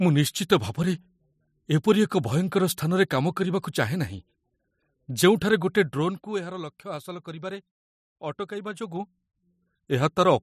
ମୁଁ ନିଶ୍ଚିତ ଭାବରେ ଏପରି ଏକ ଭୟଙ୍କର ସ୍ଥାନରେ କାମ କରିବାକୁ ଚାହେଁ ନାହିଁ ଯେଉଁଠାରେ ଗୋଟେ ଡ୍ରୋନ୍‌କୁ ଏହାର ଲକ୍ଷ୍ୟ ହାସଲ କରିବାରେ ଅଟକାଇବା ଯୋଗୁଁ ଏହା ତା'ର